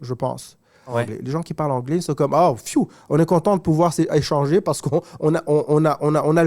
je pense. Les gens qui parlent anglais sont comme oh on est content de pouvoir échanger parce qu'on on a on, a, on, a, le